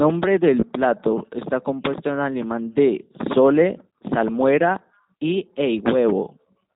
nombre del plato está compuesto en alemán de: sole salmuera y ei huevo.